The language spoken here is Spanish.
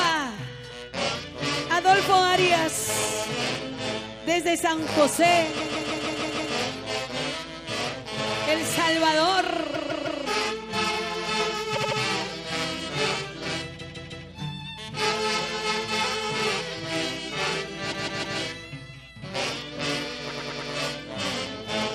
Adolfo Arias. Desde San José. El Salvador.